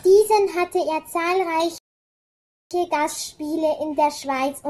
diesem hatte er zahlreiche Gastspiele in der Schweiz